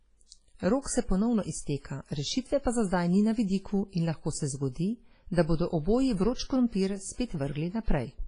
Rok se ponovno izteka, rešitve pa za zdaj ni na vidiku in lahko se zgodi, da bodo oboji vroč krompir spet vrgli naprej.